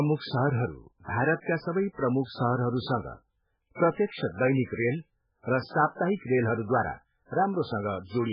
प्रमुख सहरहरू भारतका सबै प्रमुख सहरहरूसँग प्रत्यक्ष दैनिक रेल र साप्ताहिक रेलहरूद्वारा राम्रोसँग